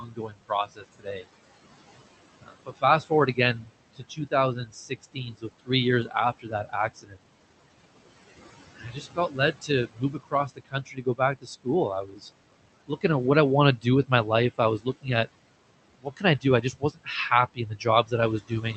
ongoing process today. Uh, but fast forward again to 2016, so three years after that accident. I just felt led to move across the country to go back to school. I was looking at what I want to do with my life. I was looking at what can I do? I just wasn't happy in the jobs that I was doing, and I was